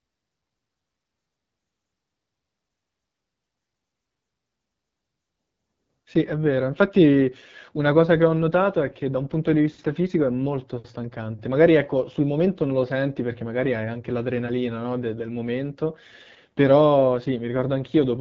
Sì, è vero. Infatti una cosa che ho notato è che da un punto di vista fisico è molto stancante. Magari ecco, sul momento non lo senti perché magari hai anche l'adrenalina, no, de- del momento, però sì, mi ricordo anch'io, dopo